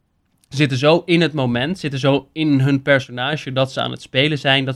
zitten zo in het moment, zitten zo in hun personage dat ze aan het spelen zijn, dat